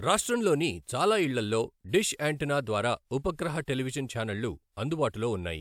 రాష్ట్రంలోని చాలా ఇళ్లలో డిష్ యాంటెన్నా ద్వారా ఉపగ్రహ టెలివిజన్ ఛానళ్లు అందుబాటులో ఉన్నాయి.